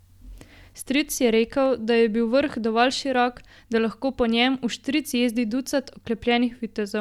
Stric je rekel, da je bil vrh dovolj širok, da lahko po njem vštric jezdi ducat oklepljenih vitezov.